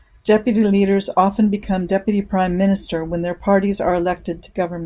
Deputy leaders often become deputy prime minister when their parties are elected to government.